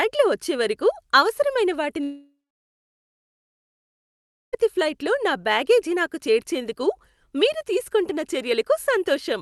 బ్యాగ్లు వచ్చే వరకు అవసరమైన వాటిని తర్వాతి ఫ్లైట్లో నా బ్యాగేజీ నాకు చేర్చేందుకు, మీరు తీసుకుంటున్న చర్యలకు సంతోషం.